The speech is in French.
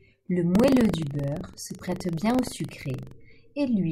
Le moelleux du beurre se prête bien au sucré et l'huile